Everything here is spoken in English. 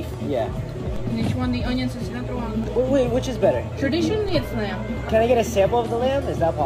Yeah. And each one the onions is cilantro on. Wait, wait, which is better? Traditionally, it's lamb. Can I get a sample of the lamb? Is that